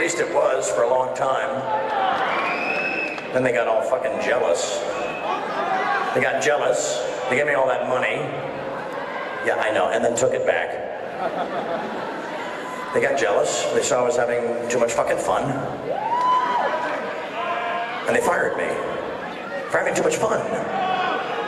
least it was for a long time. Then they got all fucking jealous. They got jealous. They gave me all that money. Yeah, I know, and then took it back. They got jealous. They saw I was having too much fucking fun and they fired me for having too much fun.